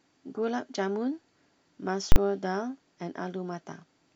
Gulab Jamun Masoor Dal and Alu Matar